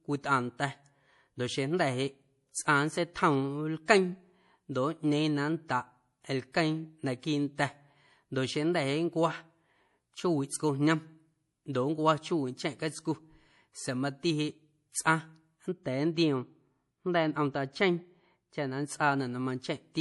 cwitꞌaaⁿ nda̱ ndoꞌ xeⁿjnda̱ jeꞌ tsꞌaⁿ nntseitjoomꞌm lqueeⁿ ndoꞌ nꞌñeeⁿ na ndaꞌ lqueeⁿ naquiiꞌ nda̱ ndoꞌ xeⁿjnda̱ jeꞌ nncwa chjoowiꞌ tscojñom ndoꞌ ncwa chjoowiꞌ ncheⁿꞌ catscu sa̱a̱ mati jeꞌ tsꞌaⁿ nnda̱a̱ nntioom jnda̱a̱ nꞌom ntacheeⁿ chaꞌ na nntsꞌaanaꞌ na mancheⁿꞌti